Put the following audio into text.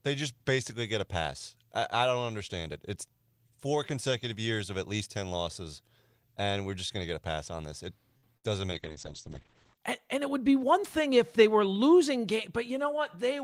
they just basically get a pass. I, I don't understand it. It's four consecutive years of at least 10 losses, and we're just going to get a pass on this. It doesn't make any sense to me. And, and it would be one thing if they were losing game, but you know what? They